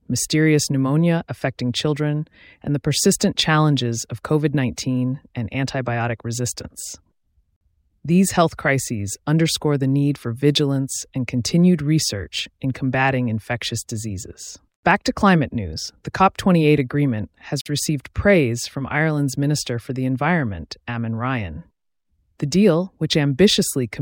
mysterious pneumonia affecting children, and the persistent challenges of COVID 19 and antibiotic resistance. These health crises underscore the need for vigilance and continued research in combating infectious diseases. Back to climate news. The COP28 agreement has received praise from Ireland's Minister for the Environment, Eamon Ryan. The deal, which ambitiously